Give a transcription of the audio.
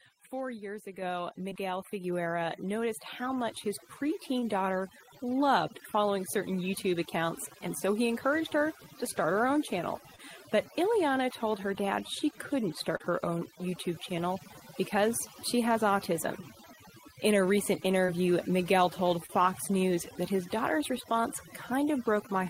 Four years ago, Miguel Figueroa noticed how much his preteen daughter loved following certain YouTube accounts, and so he encouraged her to start her own channel. But Ileana told her dad she couldn't start her own YouTube channel because she has autism. In a recent interview, Miguel told Fox News that his daughter's response kind of broke my